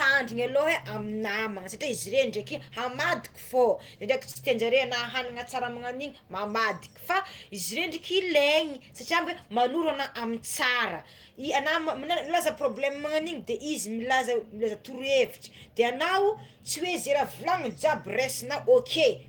mintandrina aloh a amign'ny namana satry izy regny hamadika fogna itako tsy tianjare enao ra manana tsara namana igny mamadika fa izy reo ndreky ilagna jiaby manoro ana amigny tsara, i agna ma man milaza problema magnagno agnigny de izy de milaza torohevitra de agnao tsy oe ze raha volagny jiaby raisinao, ok